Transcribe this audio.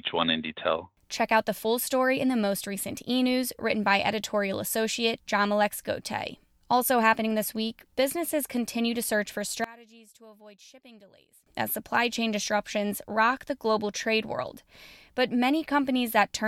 one in detail. Check out the full story in the most recent e news written by editorial associate Jamilex Gotay. Also happening this week, businesses continue to search for strategies to avoid shipping delays as supply chain disruptions rock the global trade world. But many companies that turn